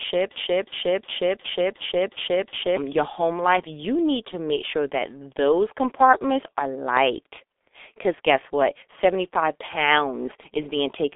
um, your home life, you need to make sure that those compartments are light. Because guess what? 75 pounds is being taken